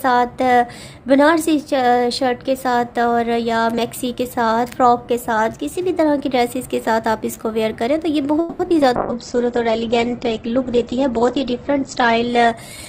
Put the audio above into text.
साथ बनारसी शर्ट के साथ और या मैक्सी के साथ फ्रॉक के साथ किसी भी तरह की ड्रेसेस के साथ आप इसको वेयर करें तो ये बहुत ही ज़्यादा खूबसूरत और एलिगेंट एक लुक देती है बहुत ही डिफरेंट स्टाइल